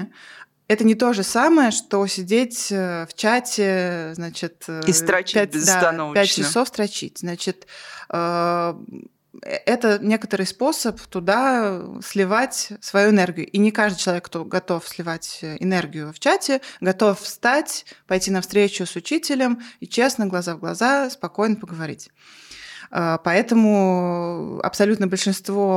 это не то же самое, что сидеть э, в чате, значит... Э, и строчить 5, безостановочно. Да, 5 часов строчить. Значит, э, это некоторый способ туда сливать свою энергию. И не каждый человек, кто готов сливать энергию в чате, готов встать, пойти на встречу с учителем и честно, глаза в глаза, спокойно поговорить. А, поэтому абсолютно большинство